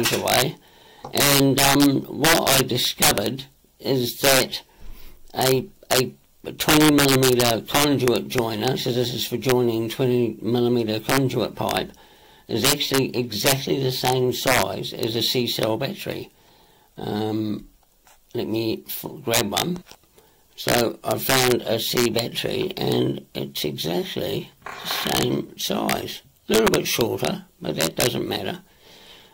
away. And um, what I discovered is that a a 20 millimeter conduit joiner, so this is for joining 20 millimeter conduit pipe, is actually exactly the same size as a C cell battery. Um, let me grab one. So I found a C battery and it's exactly the same size. A little bit shorter, but that doesn't matter.